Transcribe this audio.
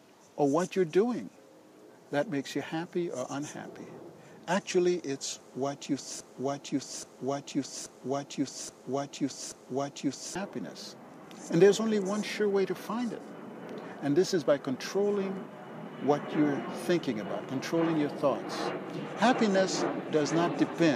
or what you're doing that makes you happy or unhappy. Actually, it's what you think. happiness. And there's only one sure way to find it. And this is by controlling what you're thinking about, controlling your thoughts. Happiness does not depend